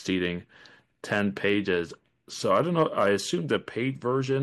exceeding 10 pages. So I don't know, I assume the paid version